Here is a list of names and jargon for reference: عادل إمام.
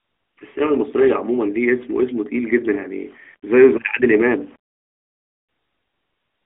السينما المصرية عموما ليه اسمه اسمه تقيل جدا يعني زيه زي عادل إمام